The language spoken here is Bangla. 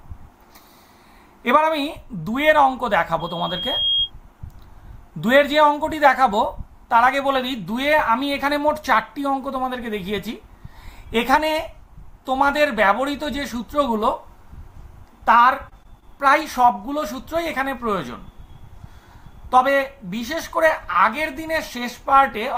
এবার আমি দুয়ের অঙ্ক দেখাবো তোমাদেরকে দুয়ের যে অঙ্কটি দেখাবো তার আগে বলে দিই দুয়ে আমি এখানে মোট চারটি অঙ্ক তোমাদেরকে দেখিয়েছি এখানে তোমাদের ব্যবহৃত যে সূত্রগুলো তার প্রায় সবগুলো সূত্রই এখানে প্রয়োজন তবে বিশেষ করে আগের দিনের শেষ পার্টে